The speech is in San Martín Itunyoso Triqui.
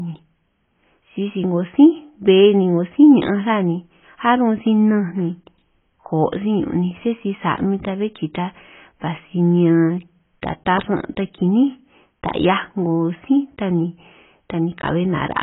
ni, sisi 'ngo sí bbe 'ngo si ña'anj rá arunj sij nnanj ni, ko' si ñun' ni sé sí sa' bé chii ta ba sinin ñan ta taran' ta kiníin ta 'hiaj 'ngo sí ta ni ka'be nara'á